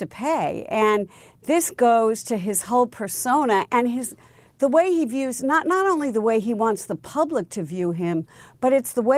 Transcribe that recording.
to pay. And this goes to his whole persona and his the way he views, not, not only the way he wants the public to view him, but it's the way